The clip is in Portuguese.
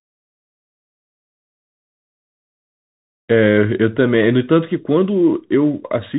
É, eu também. No entanto que quando eu assisto